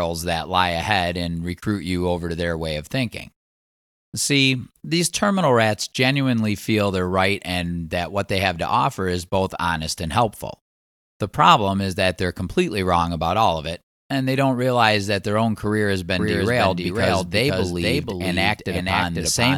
that lie ahead and recruit you over to their way of thinking. See, these terminal rats genuinely feel they're right and that what they have to offer is both honest and helpful. The problem is that they're completely wrong about all of it, and they don't realize that their own career has been derailed because they believed and acted upon the same